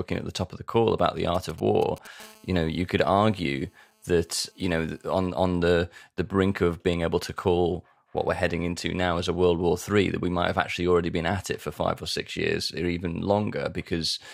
talking at the top of the call about the art of war you know you could argue that you know on on the the brink of being able to call what we're heading into now as a World War Three that we might have actually already been at it for five or six years or even longer because